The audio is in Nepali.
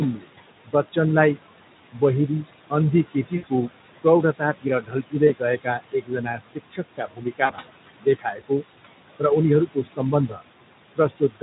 फिल्मले बच्चनलाई बहिरी, अन्धी केटीको प्रौढतातिर ढल्किँदै गएका एकजना शिक्षकका भूमिकामा देखाएको र उनीहरूको सम्बन्ध प्रस्तुत